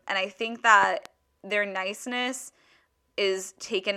and I think that their niceness is taken